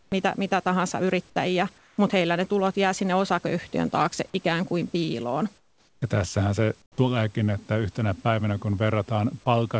mitä, mitä tahansa yrittäjiä, mutta heillä ne tulot jää sinne osakeyhtiön taakse ikään kuin piiloon. Ja tässähän se tuleekin, että yhtenä päivänä kun verrataan